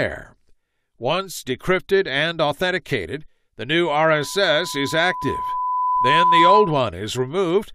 air. Once decrypted and authenticated, the new RSS is active. Then the old one is removed